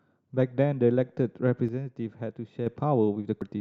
back then the elected representative had to share power with the authorities